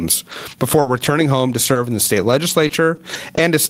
before returning home to serve in the state legislature and as